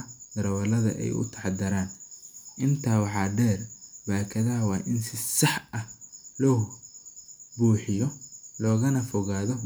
bakadahaas waa in si sax ah loo buxiyo,